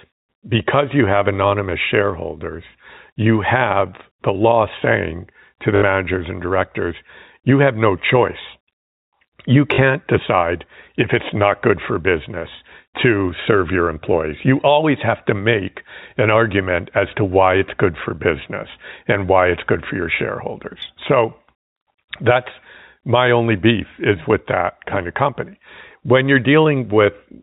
because you have anonymous shareholders, you have the law saying to the managers and directors, you have no choice you can't decide if it's not good for business to serve your employees. You always have to make an argument as to why it's good for business and why it's good for your shareholders. So that's my only beef is with that kind of company. When you're dealing with